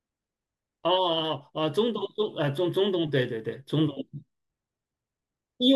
哦哦哦，中东中呃中中东，对对对，中东，因